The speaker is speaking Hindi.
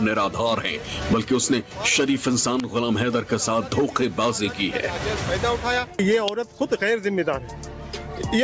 निराधार हैं, बल्कि उसने शरीफ इंसान गुलाम हैदर के साथ धोखेबाजी की है ये औरत खुद गैर जिम्मेदार है ये